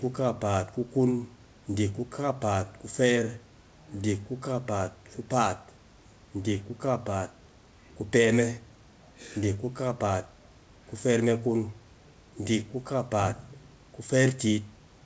ku kakapaat ku kun, dik ku kakapaat ku feer, dik ku kakapaat ku paat, dik ku kakapaat ku peme, dik ku kakapaat ku feer mee kun, dik ku kakapaat ku feer tit,